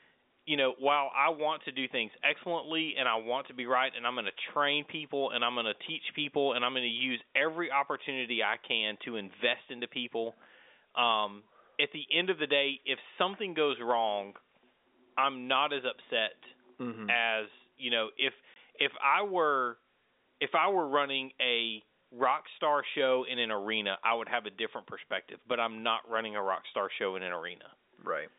you know, while I want to do things excellently and I want to be right and I'm going to train people and I'm going to teach people and I'm going to use every opportunity I can to invest into people, um, at the end of the day, if something goes wrong, I'm not as upset mm-hmm. as, you know, if if I were if I were running a rock star show in an arena, I would have a different perspective, but I'm not running a rock star show in an arena. Right.